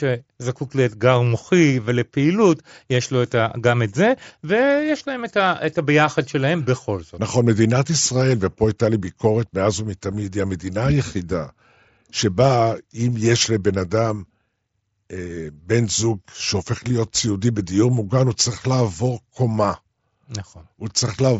שזקוק לאתגר מוחי ולפעילות, יש לו את ה... גם את זה, ויש להם את, ה... את הביחד שלהם בכל זאת. נכון, מדינת ישראל, ופה הייתה לי ביקורת מאז ומתמיד, היא המדינה היחידה שבה, אם יש לבן אדם... אה, בן זוג שהופך להיות ציודי בדיור מוגן, הוא צריך לעבור קומה. נכון. הוא צריך